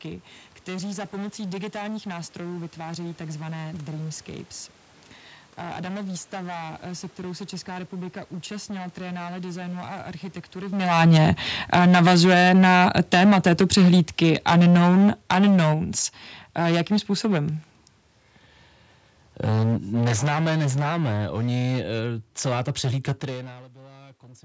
kteří za pomocí digitálních nástrojů vytvářejí takzvané dreamscapes. Adame Výstava, e, se kterou se Česká republika účastnila triánále designu a architektury v Miláně, e, navazuje na téma této přehlídky Unknown Unknowns. E, jakým způsobem? Neznámé, neznámé. Oni, celá ta přehlídka trienále byla